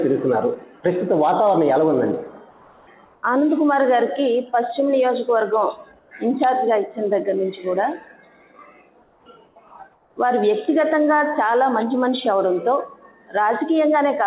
తిరుగుతున్నారు ప్రస్తుత వాతావరణం ఎలా ఉందండి ఆనంద్ కుమార్ గారికి పశ్చిమ నియోజకవర్గం ఇన్ఛార్జ్గా ఇచ్చిన దగ్గర నుంచి కూడా వారు వ్యక్తిగతంగా చాలా మంచి మనిషి అవడంతో రాజకీయంగానే